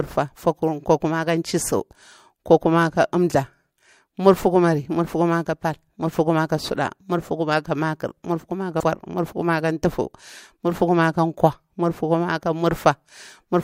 murfa, nkwakumar nchisu, nkwakuma ka umthla nmurfukumar, furfu kumar ka pal, nmurfukumar ka suda, nmurfukumar ka makar, nmurfukumar ka nfur nmurfukumar ka tufu, nmurfu kumar ka nkwah, nmurfukumar ka nmurfa,